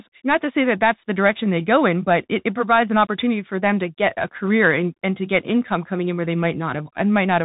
is not to say that that's the direction they go in, but it, it provides an opportunity for them to get a career and, and to get income coming in where they might not have and might not have